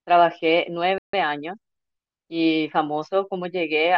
Trabajé nueve años y famoso como llegué a